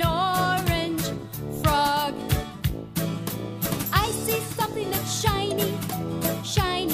shiny, shiny,